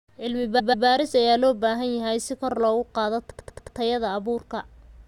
Cilmi baaris ayaa loo baahan yahay si kor loogu qaado tayada abuurka.